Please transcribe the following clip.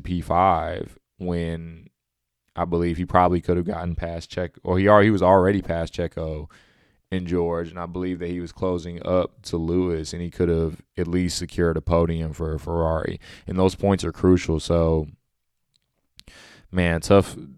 P5 when I believe he probably could have gotten past Checo he already he was already past Checo and George and I believe that he was closing up to Lewis and he could have at least secured a podium for Ferrari and those points are crucial so man tough